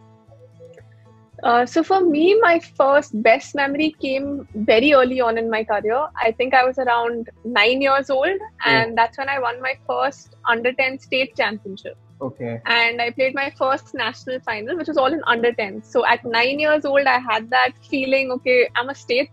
uh, so for me, my first best memory came very early on in my career. I think I was around nine years old, hmm. and that's when I won my first under 10 state championship. Okay. And I played my first national final, which was all in under 10. So at nine years old, I had that feeling okay, I'm a state